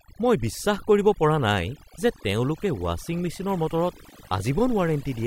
মই বিশ্বাস কৰিব পৰা নাই যে তেওঁলোকে ৱাচিং মেচিনৰ মটৰত আজীৱন ৱাৰেণ্টি